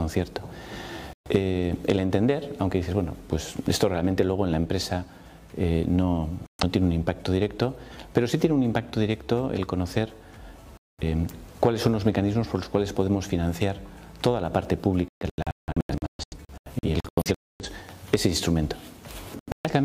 concierto. Eh, el entender, aunque dices, bueno, pues esto realmente luego en la empresa eh, no, tiene un impacto directo, pero sí tiene un impacto directo el conocer eh, cuáles son los mecanismos por los cuales podemos financiar toda la parte pública de la I D+, I. Y el concierto es ese instrumento. Básicamente,